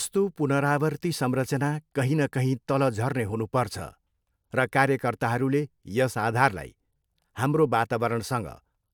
यस्तो पुनरावर्ती संरचना कहीँ न कहीँ तल झर्ने हुनुपर्छ र कार्यकर्ताहरूले यस आधारलाई हाम्रो वातावरणसँग